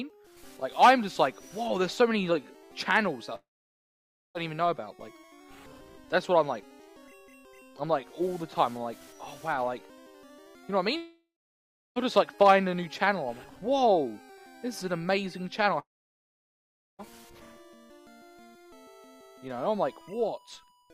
Like I'm just like whoa. There's so many like channels that are don't even know about. Like, that's what I'm like. I'm like, all the time, I'm like, oh wow, like, you know what I mean? I'll just like find a new channel. I'm like, whoa, this is an amazing channel. You know, I'm like, what?